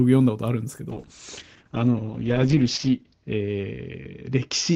僕読んだことあるんですけど、あの、矢印、えー、歴史